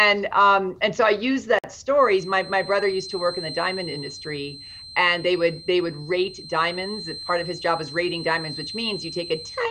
And um, and so I use that stories. My my brother used to work in the diamond industry, and they would they would rate diamonds. Part of his job is rating diamonds, which means you take a tiny